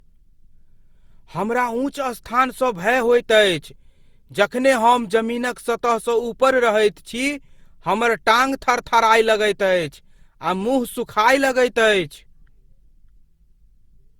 हमरा ऊँच स्थानसँ भय होइत अछि। जखने हम जमीनक सतहसँ ऊपर रहैत छी, हमर टांग थरथराय लगैत अछि आ मुँह सुखाय लगैत अछि।